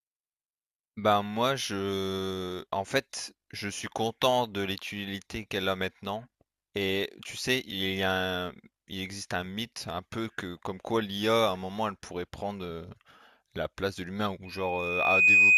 Ben moi je en fait, je suis content de l'utilité qu'elle a maintenant et tu sais, il y a un- il existe un mythe un peu que comme quoi l'IA à un moment elle pourrait prendre euh, la place de l'humain ou genre euh, à développer